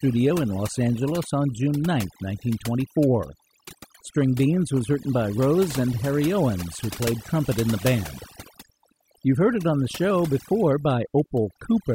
studio in Los Angeles on June 9, 1924. String Beans was written by Rose and Harry Owens, who played trumpet in the band. You've heard it on the show before by Opal Cooper,